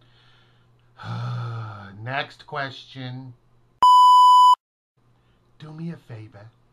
Next question. Do me a favor.